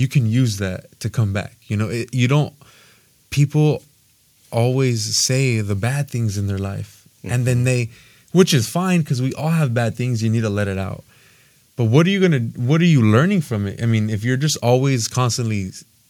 you can use that to come back. You know, it, you don't, people always say the bad things in their life. Mm-hmm. And then mm-hmm. they, which is fine because we all have bad things. You need to let it out. But what are you going to, what are you learning from it? I mean, if you're just always constantly